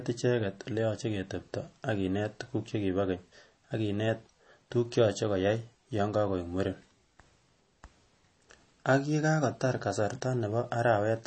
icheket eleyoche ketepti ak kinet tukul chekibo Kenya ak kinet tukul cheyoche koyai yon kokoik muren. AK yekakotar kasartab nebo arawek